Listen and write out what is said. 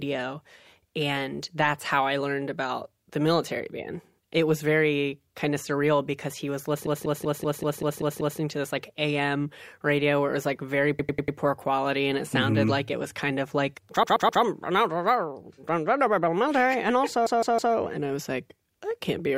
radio. And that's how I learned about the military band. It was very kind of surreal because he was listening to this like AM radio where it was like very poor quality and it sounded mm-hmm. like it was kind of like military and also and I was like, that can't be